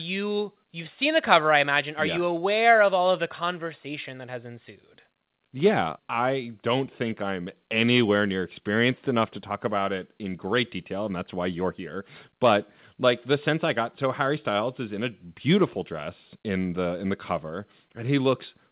you, you've seen the cover, I imagine. Are yes. you aware of all of the conversation that has ensued? Yeah, I don't think I'm anywhere near experienced enough to talk about it in great detail, and that's why you're here. But like the sense I got, so Harry Styles is in a beautiful dress in the in the cover, and he looks